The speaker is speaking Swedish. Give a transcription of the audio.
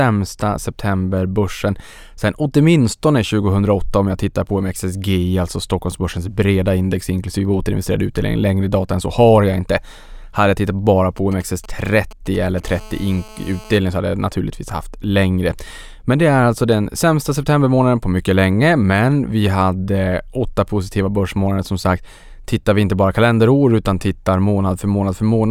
sämsta septemberbörsen sen åtminstone 2008 om jag tittar på OMXSGI, alltså Stockholmsbörsens breda index inklusive återinvesterad utdelning. Längre data än så har jag inte. Hade jag tittat bara på OMXS30 eller 30 utdelning så hade jag naturligtvis haft längre. Men det är alltså den sämsta septembermånaden på mycket länge, men vi hade åtta positiva börsmånader som sagt. Tittar vi inte bara kalenderår utan tittar månad för månad för månad